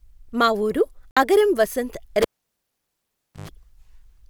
మా ఊరు అగరం వసంత్